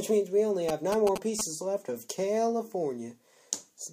which means we only have nine more pieces left of California. So